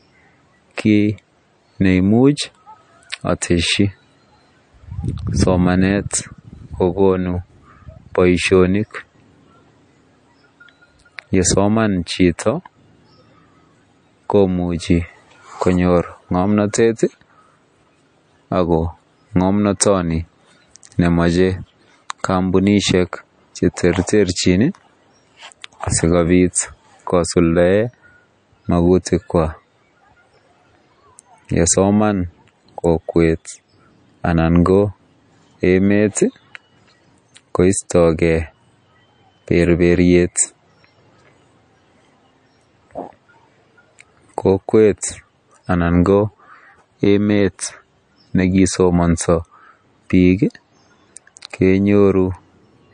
amimiteikit neimuche ateshi somanet kokonu Baishonik ye Soman Chito koimuchi konyor ngamnatet ako ngamnatani komache campunishek cheterterchin asikobit kosuldaen makutik chwak yesomani kokwet anan ko emet koisogei berbeyet ko kokwet anan ko emet nekisomansi bik kenyoru